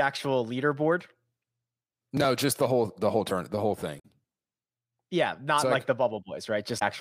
actual leaderboard? No, just the whole the whole turn, the whole thing. Yeah, not so like, the Bubble Boys, right? Just actual